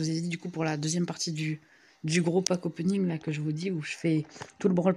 vous ai dit, du coup, pour la deuxième partie du, du gros pack opening, là, que je vous dis, où je fais tout le brawl